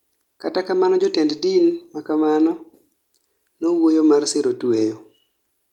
Kata kamano jotend din makamano nowuoyo mar siro tweyo